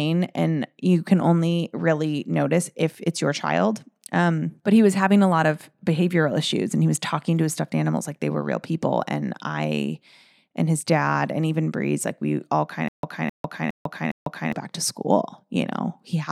And you can only really notice if it's your child. Um, but he was having a lot of behavioral issues and he was talking to his stuffed animals like they were real people. And I and his dad and even Breeze, like we all kind back to school, you know, he